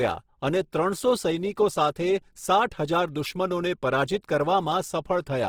કર્યા, અને ત્રણસો સૈનિકો સાથે સાઈઠ હજાર દુશ્મનોને પરાજિત કરવામાં સફળ થયા,